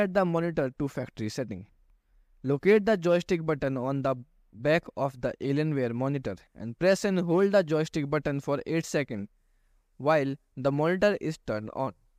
the monitor to factory setting. Locate the joystick button on the back of the Alienware monitor and press and hold the joystick button for 8 seconds while the monitor is turned on.